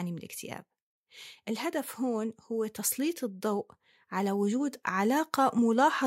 من الاكتئاب الهدف هون هو تسليط الضوء على وجود علاقة ملاحظة